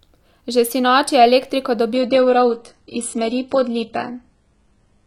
Že sinoči je elektriko dobil del Rovt iz smeri Podlipe.